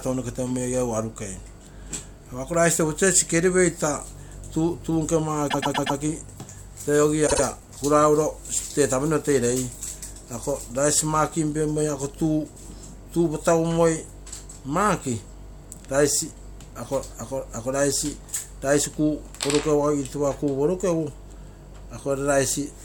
tounoke teumoi egu arukei, ako rice egu toi meruei, taa tuu nke make egu rice nke mark, rice tuu patagumoro toi patagui, tuu ekenua porukoipegu ako rice